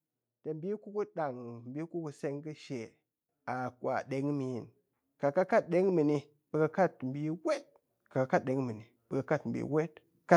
Tɨ ɓii ku ɗang kɨ seng kɨshe a kwa ɗengmin kat kɨ kat ɗeng mini ɓe kɨ kat ɓii wet, kat kɨ kat ɗeng mini ɓe kɨ kat wet, kat